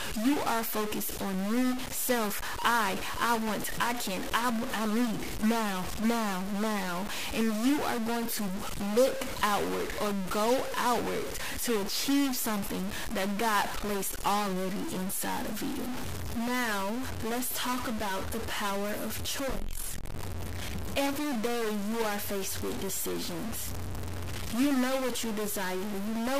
You are focused on me, self, I, I want, I can, I, I need now, now, now. And you are going to look outward or go outward to achieve something that God placed already inside of you. Now, let's talk about the power of choice. Every day you are faced with decisions. You know what you desire, you know